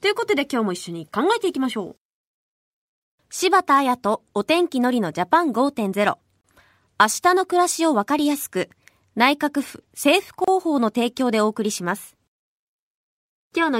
ということで今日も一緒に考えていきましょう柴田彩とお天気のりのジャパン5.0明日の暮らしをわかりやすく内閣府政府広報の提供でお送りします今日の